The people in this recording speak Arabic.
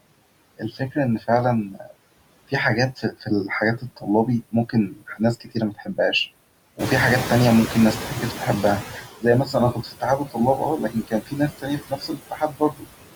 الفكره ان فعلا في حاجات في في الحاجات الطلابي ممكن ناس كتير ما تحبهاش وفي حاجات تانية ممكن ناس كتير تحبها زي مثلا أنا كنت في اتحاد الطلاب اه لكن كان في ناس تانية في نفس الاتحاد برضو